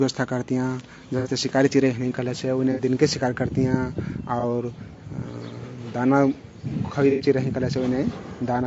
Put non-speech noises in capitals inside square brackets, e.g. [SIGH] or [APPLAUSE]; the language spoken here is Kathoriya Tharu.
व्यवस्था करतियाँ । जस्ते शिकारी चिरैं हँइ कहलेसे ओइने दिनके शिकार करतियाँ । आउर [HESITATION] दाना खैना चिरैं हँइ कहलेसे ओइने दाना